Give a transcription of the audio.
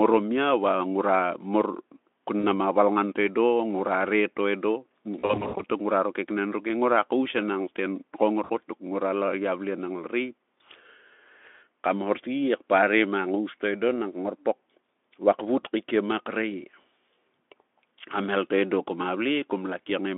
mor omiq va ngrua. mor valngan to edo, ngrua re to edo, nkong ngor kotok ngruaro keknen ruk e ngora kaus enangthe nkong ngor kotok. Ngrua lo gia vle enang lreip kam hortgi he kparem a ngaus to edo nang kngorpok, va kvut kaikiem a kre. Amhel to edo koma vle. kom la kiengae